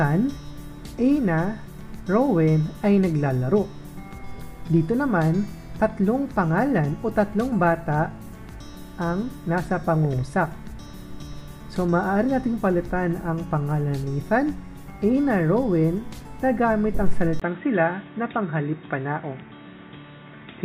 Aina, Rowan ay naglalaro. Dito naman, tatlong pangalan o tatlong bata ang nasa pangungusap. So maaari nating palitan ang pangalan ni Nathan, Aina, Rowan na gamit ang salitang sila na panghalip panao.